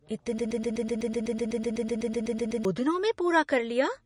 इतना दो दिनों में पूरा कर लिया?